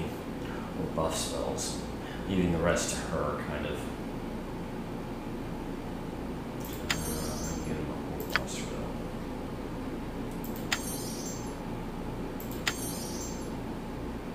or buff spells, leaving the rest to her kind of.